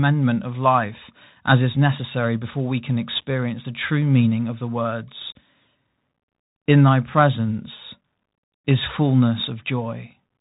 amendment of life as is necessary before we can experience the true meaning of the words. In thy presence, is fullness of joy.